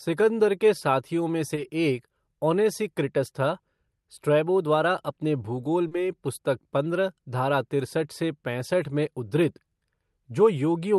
सिकंदर के साथियों में से एक ओनेसिक्रिटस था स्ट्रैबो द्वारा अपने भूगोल में पुस्तक पंद्रह, धारा तिरसठ से पैंसठ में उद्धृत जो योगियों